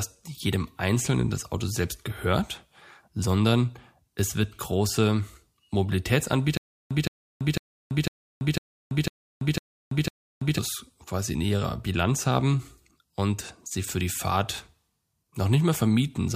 dass jedem Einzelnen das Auto selbst gehört, sondern es wird große Mobilitätsanbieter Autos quasi in ihrer Bilanz haben und sie für die Fahrt noch nicht mehr vermieten,